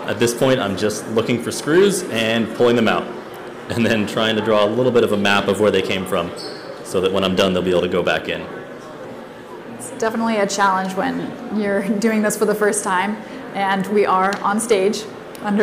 at this point I'm just looking for screws and pulling them out and then trying to draw a little bit of a map of where they came from so that when I'm done they'll be able to go back in. It's definitely a challenge when you're doing this for the first time and we are on stage under